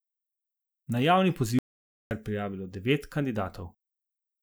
Na javni poziv sicer prijavilo devet kandidatov.